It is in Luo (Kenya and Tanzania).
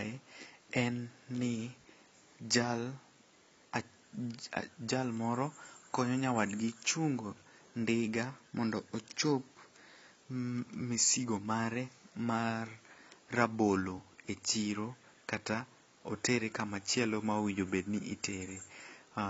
kae en ni jal moro konyo nyawadgi chungo ndiga mondo ochop misigo mare mar rabolo e chiro kata otere kamachielo ma owinjobedni itere.